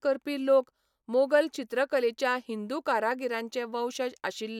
करपी लोक मोगल चित्रकलेच्या हिंदू कारागीरांचे वंशज आशिल्ले.